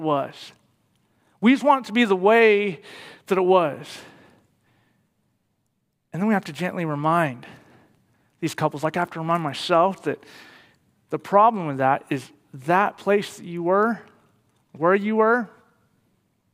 was. We just want it to be the way that it was. And then we have to gently remind these couples, like I have to remind myself that the problem with that is that place that you were, where you were,